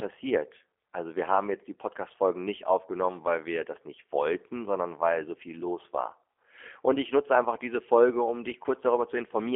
passiert. Also wir haben jetzt die Podcast-Folgen nicht aufgenommen, weil wir das nicht wollten, sondern weil so viel los war. Und ich nutze einfach diese Folge, um dich kurz darüber zu informieren.